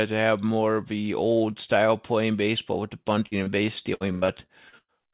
to have more of the old style playing baseball with the bunting and base stealing, but